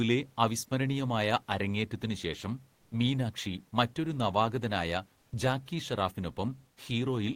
അവിസ്മരണീയമായ അരങ്ങേറ്റത്തിന് ശേഷം മീനാക്ഷി മറ്റൊരു നവാഗതനായ ജാക്കി ഷറാഫിനൊപ്പം ഹീറോയിൽ